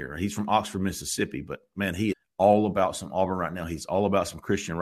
here. He's from Oxford, Mississippi, but man, he all about some Auburn right now. He's all about some Christian